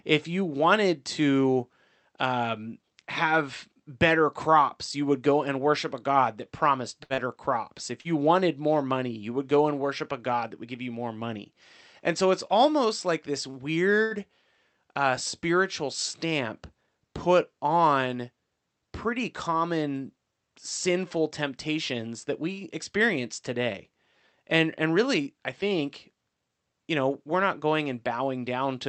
If you wanted to um, have better crops, you would go and worship a God that promised better crops. If you wanted more money, you would go and worship a God that would give you more money. And so it's almost like this weird uh, spiritual stamp put on pretty common sinful temptations that we experience today. And and really, I think you know, we're not going and bowing down to